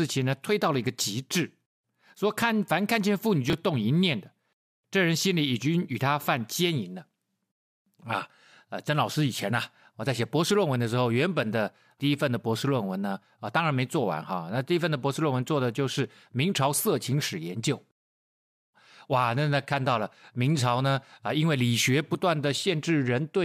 情呢，推到了一个极致，说看凡看见妇女就动淫念的，这人心里已经与他犯奸淫了。啊，呃，曾老师以前呢，我在写博士论文的时候，原本的第一份的博士论文呢，啊，当然没做完哈。那第一份的博士论文做的就是明朝色情史研究。哇，那那看到了明朝呢啊，因为理学不断的限制人对